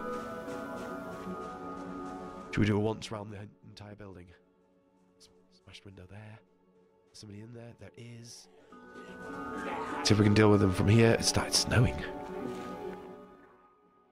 Should we do a once round the entire building? Smashed window there. Somebody in there. There is if we can deal with them from here. It started snowing.